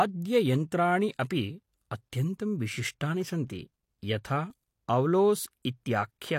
वाद्ययन्त्राणि अपि अत्यन्तं विशिष्टानि सन्ति, यथा औलोस् इत्याख्यः